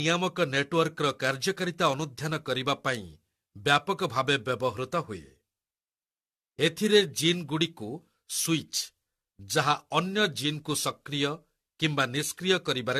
ନିୟାମକ ନେଟୱର୍କର କାର୍ଯ୍ୟକାରିତା ଅନୁଧ୍ୟାନ କରିବାପାଇଁ ବ୍ୟାପକ ଭାବେ ବ୍ୟବହୃତ ହୁଏ । ଏଥିରେ ଜିନ୍‍ଗୁଡ଼ିକୁ ସୁଇଚ୍, ଯାହା ଅନ୍ୟ ଜିନ୍ କୁ ସକ୍ରିୟ କିମ୍ବା ନିଷ୍କ୍ରିୟ କରିବାରେ